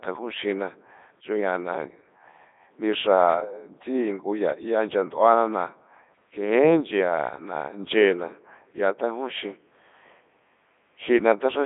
tjajun xina xruin yana nixra tsingo ya the ncha nt'ua na na, na the nga thena dajunxi jina ntha